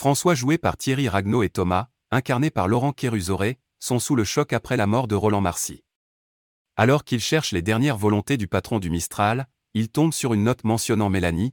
François joué par Thierry Ragnaud et Thomas, incarné par Laurent Kérusoré, sont sous le choc après la mort de Roland Marcy. Alors qu'ils cherchent les dernières volontés du patron du Mistral, ils tombent sur une note mentionnant Mélanie,